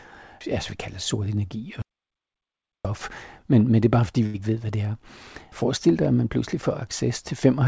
altså vi kalder sort energi stof, men, men det er bare fordi, vi ikke ved, hvad det er. Forestil dig, at man pludselig får access til